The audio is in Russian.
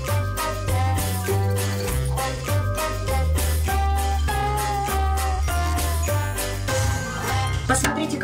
Посмотрите,